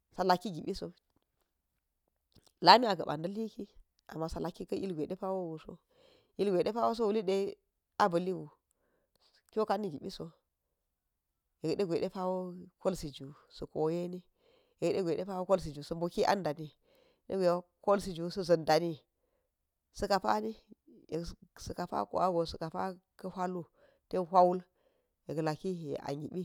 sa̱ la̱kki gibiso, la̱mi a gapa da̱la̱ki amma sa̱lakki ka̱ ilgwai ɗepa̱wo so ilgwai depa̱wo sa̱ wulide aba̱liu kiyo kani gibiso yekdegwa̱ ɗepa̱wo kolsiju sa̱ koteni, gwaidegwa̱de pa̱wo kotsi sa̱ koyini yekɗe gwai depawo kolsiju sa̱ boki an dani kolsiju sa̱ za̱n dan sa̱ kapa̱ani yek sa̱ ka̱pa̱ kuwago yeksa̱ ka̱pa̱ kahuilu ten hui wul yekla̱ki yek a gibi.